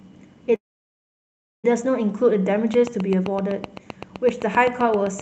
it does not include the damages to be awarded which the High Court will assess at a later date